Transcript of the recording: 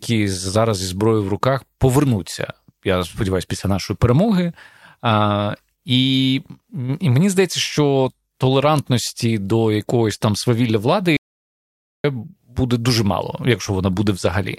які зараз зі зброєю в руках, повернуться. Я сподіваюся, після нашої перемоги. Е, і, і мені здається, що толерантності до якогось там свавілля влади буде дуже мало, якщо вона буде взагалі.